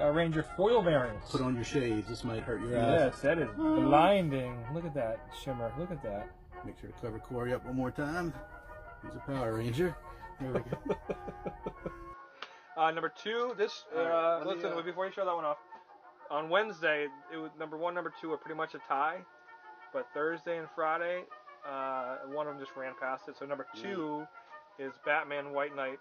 uh, Ranger foil variant. Put on your shades. This might hurt your eyes. Yes, that is ah. blinding. Look at that shimmer. Look at that. Make sure to cover Corry up one more time. He's a Power Ranger. There we go. uh, number two, this, uh, right, listen, me, uh, before you show that one off, on Wednesday, it was, number one, number two are pretty much a tie, but Thursday and Friday, uh, one of them just ran past it. So number hmm. two is Batman White Knight,